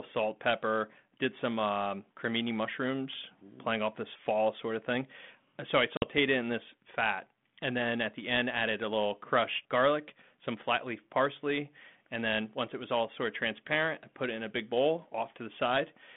salt, pepper. Did some um, cremini mushrooms, playing off this fall sort of thing. Uh, so I sauteed it in this fat, and then at the end added a little crushed garlic, some flat leaf parsley, and then once it was all sort of transparent, I put it in a big bowl off to the side.